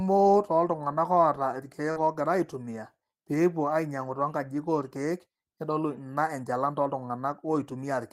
ormoo tooltung'anak ooata irkeek oogira aaitumia pee epuo ainyang'u toonkajijik oorkeek neitodolu ina enjalan tooltung'anak oitumia